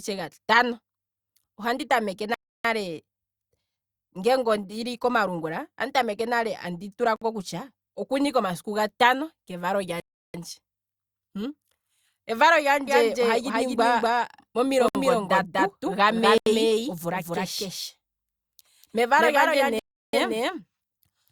gatano, ngeenge ondili komalungula. andi tameke nale andi tulako kutya okuna ike omasiku gatano kevalo lyandje, evalo lyandje ohali ningwa momilongo ndatu gamai omvula keshe, mevalolyandje ne ondihole